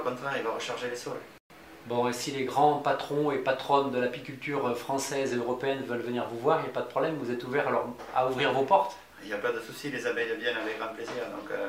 contraire, il va recharger les sols. Bon, et si les grands patrons et patronnes de l'apiculture française et européenne veulent venir vous voir, il n'y a pas de problème, vous êtes ouvert à ouvrir vos portes Il n'y a pas de souci, les abeilles viennent avec grand plaisir, donc euh,